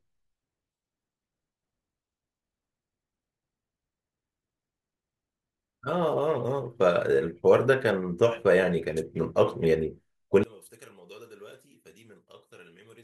اه اه اه فالحوار ده كان تحفة يعني كانت من أكتر يعني كل ما بفتكر الموضوع ده دلوقتي فدي من أكتر الميموريز